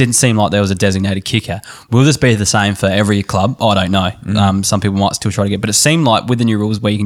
Didn't seem like there was a designated kicker. Will this be the same for every club? I don't know. Mm-hmm. Um, some people might still try to get, but it seemed like with the new rules where you can